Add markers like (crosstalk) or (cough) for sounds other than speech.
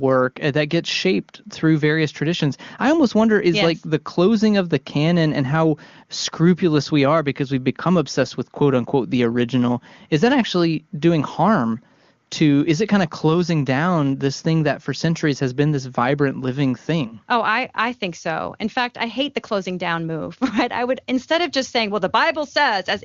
work uh, that gets shaped through various traditions. I almost wonder is yes. like the closing of the canon and how scrupulous we are because we've become obsessed with quote unquote the original. Is that actually doing harm? to is it kind of closing down this thing that for centuries has been this vibrant living thing oh i i think so in fact i hate the closing down move (laughs) right i would instead of just saying well the bible says as